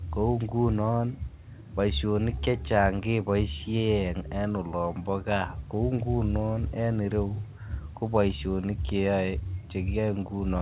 kouu ngunon boisionik chechang keboishen en olombo gaa kouu ngunon en ireyu ko boisionik che koyoe ngunon